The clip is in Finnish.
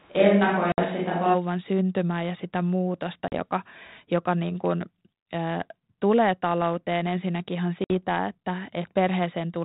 ennakoida sitä vauvan syntymää ja sitä muutosta, joka, joka niin kuin, tulee talouteen ensinnäkin ihan siitä, että, että perheeseen